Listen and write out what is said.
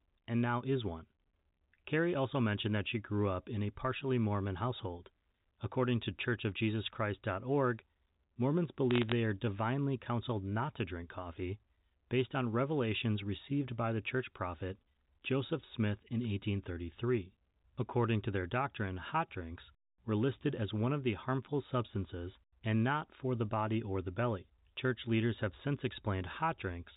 and now is one. Carrie also mentioned that she grew up in a partially Mormon household. According to churchofjesuschrist.org, Mormons believe they are divinely counseled not to drink coffee based on revelations received by the church prophet Joseph Smith in 1833. According to their doctrine, hot drinks were listed as one of the harmful substances and not for the body or the belly. Church leaders have since explained hot drinks